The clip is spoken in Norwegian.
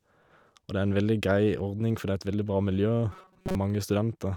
Og det er en veldig grei ordning, for det er et veldig bra miljø, med mange studenter.